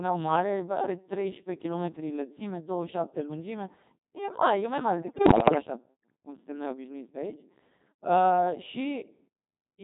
spuneau mare, are 13 km lățime, 27 lungime. E mai, e mai mare decât un lac așa cum suntem noi obișnuiți pe aici. Uh, și